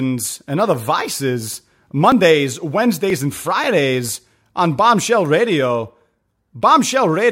and other vices Mondays, Wednesdays, and Fridays on Bombshell Radio.